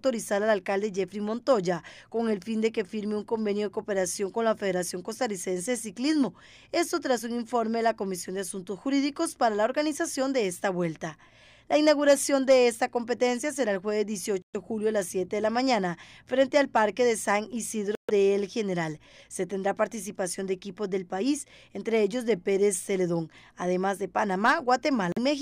autorizar al alcalde Jeffrey Montoya con el fin de que firme un convenio de cooperación con la Federación Costarricense de Ciclismo. Esto tras un informe de la Comisión de Asuntos Jurídicos para la organización de esta vuelta. La inauguración de esta competencia será el jueves 18 de julio a las 7 de la mañana frente al Parque de San Isidro de El General. Se tendrá participación de equipos del país, entre ellos de Pérez Celedón, además de Panamá, Guatemala y